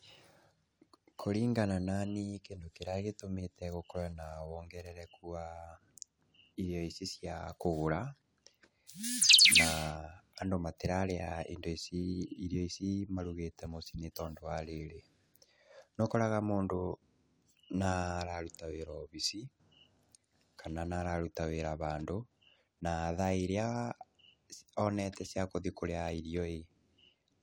Kũringana nani kĩndũ kĩrĩa gĩtũmĩte gũkorwe na wongerereku wa iheo ici cia kũgũra, na andũ matĩrarĩa irio ici marugĩte mũcii nĩtondũ warĩrĩ, nĩũkoraga mũndũ nĩararuta wĩra obici kana nĩararuta wĩra handũ na thaa iria onete ciakũthii kũrĩa ĩĩ